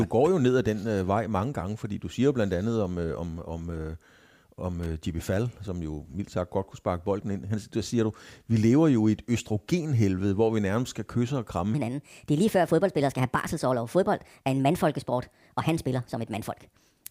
går jo ned ad den øh, vej mange gange, fordi du siger jo blandt andet om, øh, om, om, øh, om øh, Jibbe Fall, som jo mildt sagt godt kunne sparke bolden ind. Han, der siger du, vi lever jo i et østrogenhelvede, hvor vi nærmest skal kysse og kramme hinanden. Det er lige før fodboldspillere skal have barselsårlov. Fodbold er en mandfolkesport, og han spiller som et mandfolk.